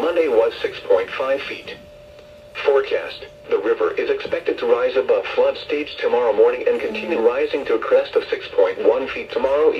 Monday was 6.5 feet forecast, the river is expected to rise above flood stage tomorrow morning and continue rising to a crest of 6.1 feet tomorrow